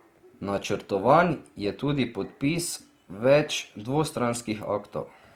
Načrtovan je tudi podpis več dvostranskih aktov.